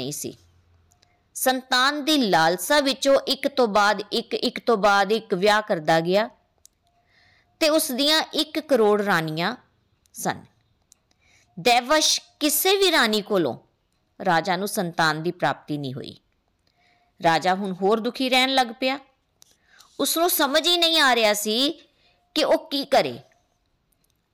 ਨਹੀਂ ਸੀ ਸੰਤਾਨ ਦੀ ਲਾਲਸਾ ਵਿੱਚੋਂ ਇੱਕ ਤੋਂ ਬਾਅਦ ਇੱਕ ਇੱਕ ਤੋਂ ਬਾਅਦ ਇੱਕ ਵਿਆਹ ਕਰਦਾ ਗਿਆ ਤੇ ਉਸ ਦੀਆਂ 1 ਕਰੋੜ ਰਾਨੀਆਂ ਸਨ ਦੇਵਸ਼ ਕਿਸੇ ਵੀ ਰਾਣੀ ਕੋਲੋਂ ਰਾਜਾ ਨੂੰ ਸੰਤਾਨ ਦੀ ਪ੍ਰਾਪਤੀ ਨਹੀਂ ਹੋਈ ਰਾਜਾ ਹੁਣ ਹੋਰ ਦੁਖੀ ਰਹਿਣ ਲੱਗ ਪਿਆ ਉਸ ਨੂੰ ਸਮਝ ਹੀ ਨਹੀਂ ਆ ਰਿਹਾ ਸੀ ਕਿ ਉਹ ਕੀ ਕਰੇ